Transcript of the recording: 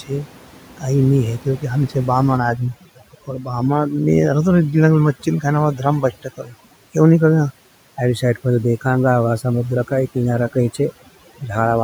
चे, काई नहीं है क्योंकि हम से बामान आद्नी। पर बामान नहीं है, अगर समूद्र का अंडर कई किनारा कहेंचे ज्ञाला